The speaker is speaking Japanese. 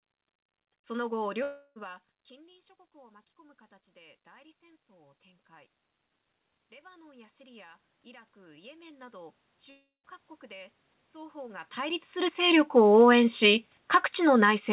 その後、両は近隣諸国を巻き込む形で代理戦争を展開。レバノンやシリア、イラク、イエメンなど中各国で双方が対立する勢力を応援し、各地の内